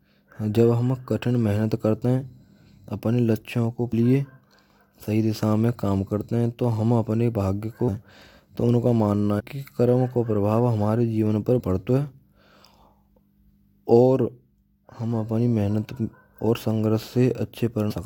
jab ham kathin mehnat karte hain apne lakshyon ko liye sahi disha main kam karte hain to ham apne bhagya ko hai to unko manana ki karm ko prabhav hamare jivan per padhte hain aur hum apni mehnat aur sangharsh se ache parinam